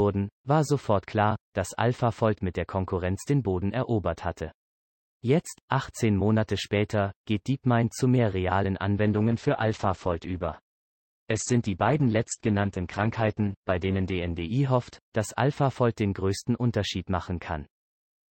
wurden, war sofort klar, dass AlphaFold mit der Konkurrenz den Boden erobert hatte. Jetzt, 18 Monate später, geht DeepMind zu mehr realen Anwendungen für AlphaFold über. Es sind die beiden letztgenannten Krankheiten, bei denen DNDI hofft, dass Alpha-Fold den größten Unterschied machen kann.